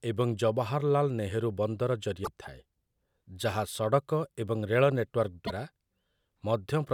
ଏବଂ ଜବାହାରଲାଲ୍ ନେହେରୁ ବନ୍ଦର ଜରିଆରେ ହୋଇଥାଏ, ଯାହା ସଡ଼କ ଏବଂ ରେଳ ନେଟୱାର୍କ ଦ୍ୱାରା ମଧ୍ୟପ୍ରଦେଶ